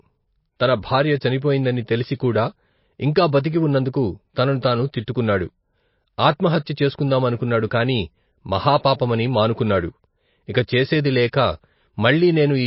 తన భార్య చనిపోయిందని తెలిసికూడా, ఇంకా బతికి వున్నందుకు తనను తాను తిట్టుకున్నాడు, ఆత్మహత్య చేసుకుందామనుకున్నాడు కాని, మహాపాపమని మానుకున్నాడు, ఇక చేసేదిలేక మళ్ళీ నేను ఈ